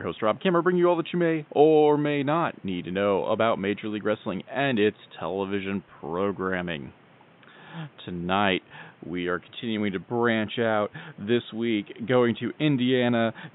host, Rob Kimmer, bringing you all that you may or may not need to know about Major League Wrestling and its television programming. Tonight, we are continuing to branch out this week, going to Indiana